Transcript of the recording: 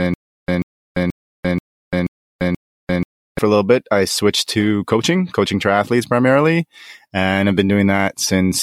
for a little bit, I switched to coaching, coaching triathletes primarily, and I've been doing that since